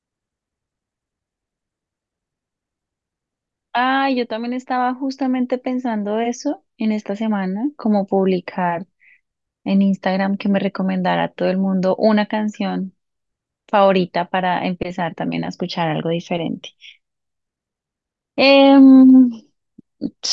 Ah, yo también estaba justamente pensando eso en esta semana, como publicar en Instagram que me recomendara a todo el mundo una canción favorita para empezar también a escuchar algo diferente. Em,